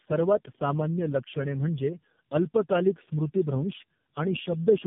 सर्वात सामान्य लक्षणे म्हणजे अल्पकालीक स्मृतिभ्रंश आणि शब्द